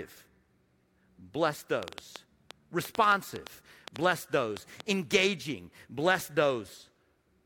Bless those. Responsive. Bless those. Engaging. Bless those